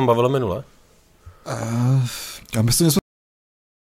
bavili minule? Uh, já myslím, že jsme